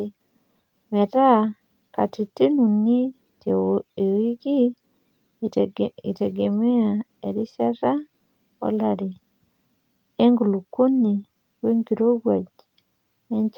metaa katitin uni teweiki aitegemea erishata olari, enkulukuoni, enkirowuaj, enchan